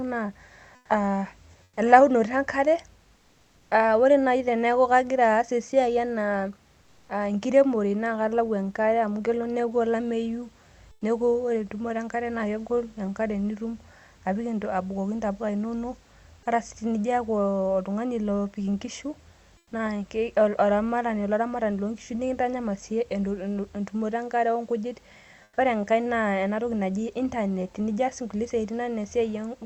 naa aah elaunoto enkare aah ore nai teneaku kagira aas esiaai anaa enkiremore na kalau enkare amu kelo neaku olameyu neaku ore entumoto enkare na kegol tenkakenya ingira abukoki ntapuka ininok nijaaaku oltungani opik nkishu olaramatani loonkishu nikintanyamal si entumoto enkare onkujit. Ore enkae na enatiki naji internet nijo aas nkulie siatin anaa natii